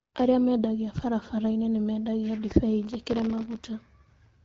Arĩa mendagia barabara-inĩ nĩ mendagia ndibei njĩkĩre maguta.